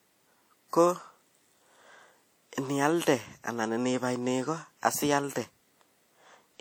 ko nialde anan ibai neko asialde